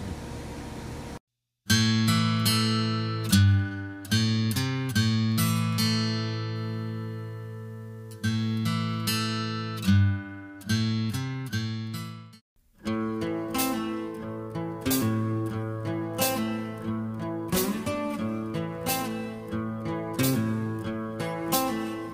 one.